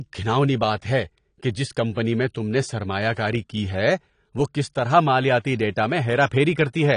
گھناؤنی بات ہے کہ جس کمپنی میں تم نے سرمایہ کاری کی ہے وہ کس طرح مالیاتی ڈیٹا میں ہیرا پھیری کرتی ہے۔